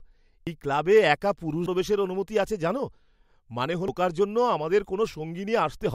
এই ক্লাবে একা পুরুষদেরও প্রবেশের অনুমতি আছে জানো? মানে হল ঢোকার জন্য আমাদের কোনও সঙ্গী নিয়ে আসতে